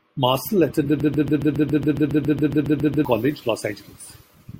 Marcel attended College, Los Angeles.